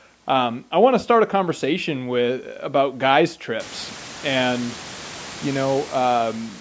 um, I want to start a conversation with about guys' trips and you know, um,